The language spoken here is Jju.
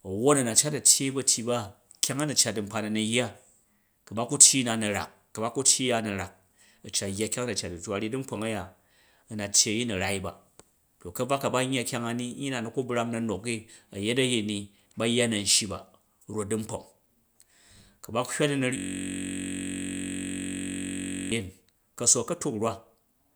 wwon a na cat a̱ tyyei ba̱tyi ba kyang a na̱ cati nkpa na̱ nu yya, wa ba ku̱ tyyi nna na̱ rak, ku ba ku̱ tyyi uga na̱ rak, a̱ cat ya kyang a na̱ cat i, to a̱ nyyi du̱nkpong a̱ ya a̱ na tyyi a̱yin a̱ rai ba. Ka̱bvwa ka ban yya kyong a ni nyyi na nu ku brang na nok i a̱ yet a̱yin ni ba yya nan shyi ba rot du̱nkpong ka ba hywa du na, ryen, ku a sook a̱katuk rwak,